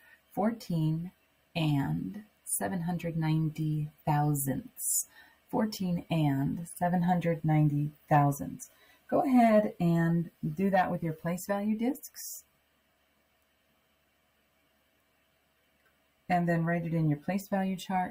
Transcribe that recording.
14 and 790 thousandths. 14 and 790 thousandths. Go ahead and do that with your place value discs. And then write it in your place value chart